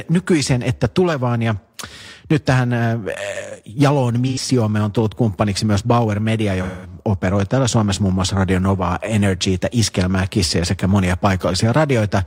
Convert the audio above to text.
nykyiseen että tulevaan. Ja nyt tähän äh, jaloon missioon me on tullut kumppaniksi myös Bauer Media, joka operoi täällä Suomessa muun muassa Radio Novaa, Energyitä, Iskelmää, Kissejä sekä monia paikallisia radioita.